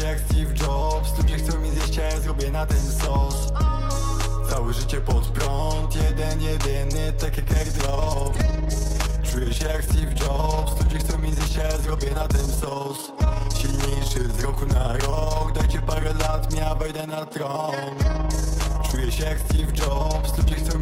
na ten sos Całe życie pod prąd, jeden jedyny, tak jak airdrop Czuję się jak Steve Jobs, ludzie chcą mi zjeść, ja zrobię na tym sos Silniejszy z roku na rok, dajcie parę lat, ja wejdę na tron Czuję się jak Steve Jobs, ludzie chcą